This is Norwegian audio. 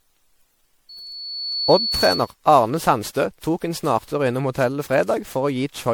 Odd-trener Arne Sandstø tok en snartur innom hotellet fredag for å gi